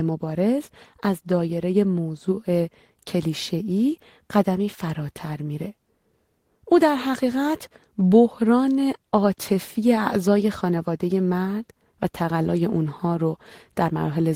مبارز از دایره موضوع کلیشه‌ای قدمی فراتر میره. او در حقیقت بحران عاطفی اعضای خانواده مرد و تقلای اونها رو در مراحل